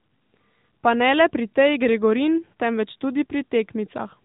Pa ne le pri Teji Gregorin, temveč tudi tekmicah.